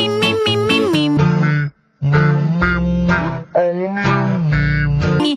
me, me, me, me, me, me, me, me, me, only me, me,